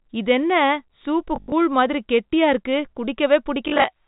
இதென்ன, சூப்பு கூழ் மாதிரி கெட்டியா இருக்கு... குடிக்கவே பிடிக்கலே